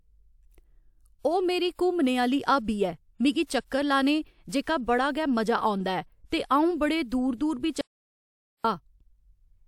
ओह् मेरी घूमने आह्‌ली हाबी ऐ मिगी चक्कर लाने जेह्का बड़ा गै मजा औंदा ऐ ते अ'ऊं बड़े दूर दूर बी रौंह्दा